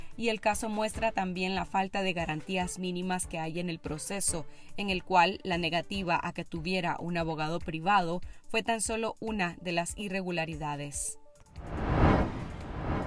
y el caso muestra también la falta de garantías mínimas que hay en el proceso, en el cual la negativa a que tuviera un abogado privado fue tan solo una de las irregularidades